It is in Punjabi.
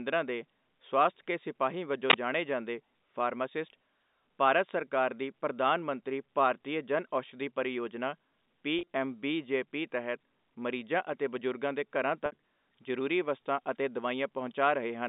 ਕੇਂਦਰਾਂ ਦੇ ਸਵਾਸਥ ਕੇ ਸਿਪਾਹੀ ਵਜੋਂ ਜਾਣੇ ਜਾਂਦੇ, ਫਾਰਮਾਸਿਸਟ, ਭਾਰਤ ਸਰਕਾਰ ਦੀ ਪ੍ਰਧਾਨ ਮੰਤਰੀ ਭਾਰਤੀਯ ਜਨਔਸ਼ਧੀ ਪਰਿਯੋਜਨਾ ਪੀਐੱਮਬੀਜੇਪੀ ਤਹਿਤ ਮਰੀਜ਼ਾਂ ਅਤੇ ਬਜ਼ੁਰਗਾਂ ਦੇ ਘਰਾਂ ਤੱਕ ਜ਼ਰੂਰੀ ਵਸਤਾਂ ਅਤੇ ਦਵਾਈਆਂ ਪਹੁੰਚਾ ਰਹੇ ਹਨ।